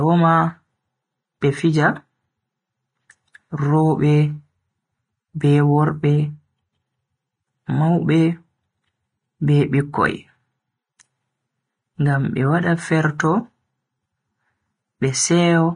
woma be fija, robe be worbe, maube be bikkoi, ngam be wada ferto be seyo